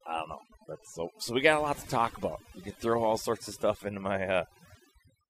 I don't know. That's so. So we got a lot to talk about. You can throw all sorts of stuff into my uh,